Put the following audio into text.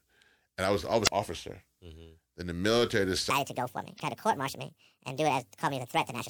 and I was obviously officer, mm-hmm. then the military decided to go for me, tried to court martial me and do it as call me as a threat to national